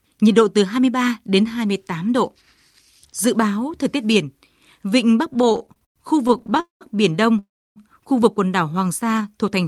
Nhiệt độ từ 23 đến 28 độ. Dự báo thời tiết biển, vịnh Bắc Bộ, khu vực Bắc Biển Đông, khu vực quần đảo Hoàng Sa thuộc thành